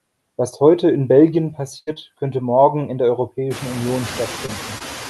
Was heute in Belgien passiert, könnte morgen in der Europäischen Union stattfinden.